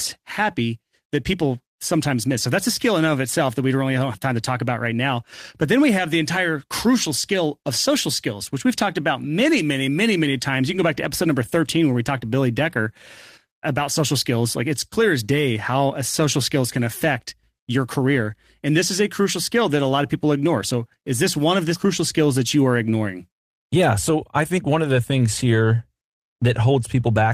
happy that people sometimes miss. So that's a skill in and of itself that we really don't have time to talk about right now. But then we have the entire crucial skill of social skills, which we've talked about many, many, many, many times. You can go back to episode number 13 where we talked to Billy Decker about social skills. Like it's clear as day how social skills can affect your career. And this is a crucial skill that a lot of people ignore. So is this one of the crucial skills that you are ignoring? Yeah. So I think one of the things here that holds people back